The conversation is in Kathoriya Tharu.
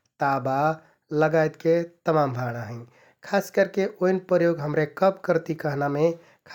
ताबा लगायतके तमाम भाँडा हैं । खास करके ओइन प्रयोग हमरे कब करति कहनामे